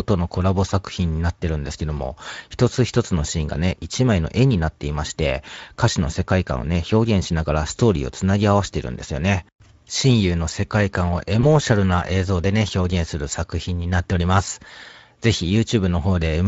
とのコラボ作品になってるんですけども、一つ一つのシーンがね、一枚の絵になっていまして、歌詞の世界観をね、表現しながらストーリーをつなぎ合わせてるんですよね。親友の世界観をエモーシャルな映像でね、表現する作品になっております。ぜひ YouTube の方で